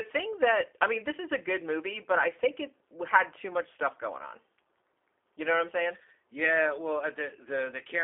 thing that I mean, this is a good movie, but I think it had too much stuff going on. You know what I'm saying? Yeah. Well, uh, the the the